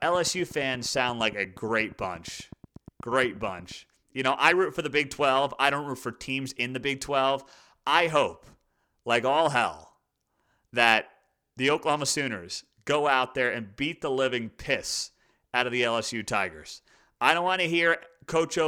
LSU fans sound like a great bunch. Great bunch. You know, I root for the Big 12. I don't root for teams in the Big 12. I hope, like all hell, that the Oklahoma Sooners go out there and beat the living piss out of the LSU Tigers. I don't want to hear Coach